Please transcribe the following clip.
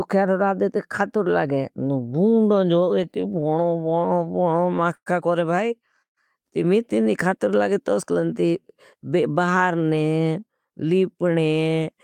चोख्यार रादे ते खातुर लागे, न भून्डन जोवे ती भूनो, भूनो, भूनो माखा करे भाई। ती में तीनी खातुर लागे तो असलन ती बहारने, लीपने,